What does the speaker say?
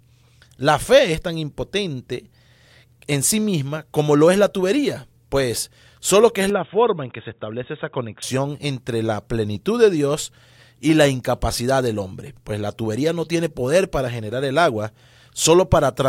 La fe es tan impotente en sí misma como lo es la tubería pues solo que es la forma en que se establece esa conexión entre la plenitud de Dios y la incapacidad del hombre, pues la tubería no tiene poder para generar el agua, solo para